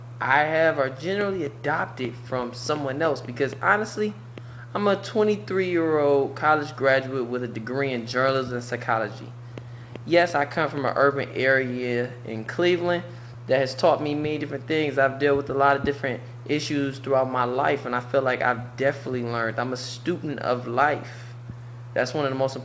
I have are generally adopted from someone else because honestly, I'm a 23 year old college graduate with a degree in journalism and psychology. Yes, I come from an urban area in Cleveland, that has taught me many different things. I've dealt with a lot of different issues throughout my life, and I feel like I've definitely learned. I'm a student of life. That's one of the most